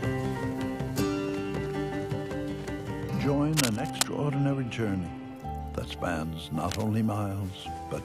Join an extraordinary journey that spans not only miles, but